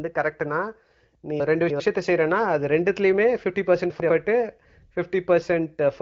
வந்து கரெக்டுனா நீ ரெண்டு விஷயத்த செய்கிறேன்னா அது ரெண்டுத்துலேயுமே fifty percent effort fifty percent